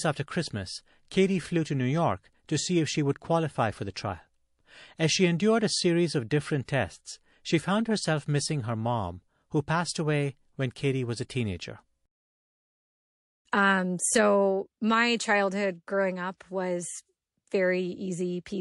after Christmas, Katie flew to New York to see if she would qualify for the trial. As she endured a series of different tests, she found herself missing her mom, who passed away when Katie was a teenager. Um, so my childhood growing up was very easy